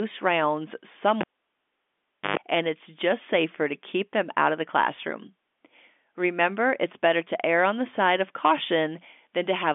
loose rounds somewhere and it's just safer to keep them out of the classroom. Remember, it's better to err on the side of caution than to have